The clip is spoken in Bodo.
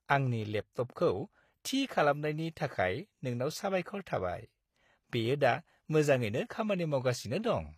आंनि लेपटपखौ थि खालामनायनि थाखाय नोंनाव साबायखर थाबाय। बेयो दा मोजाङैनो खामानि मावगासिनो दं।